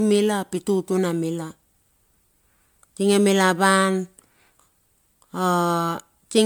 mila ap i tutun amila. Mitinge mila wan a tinge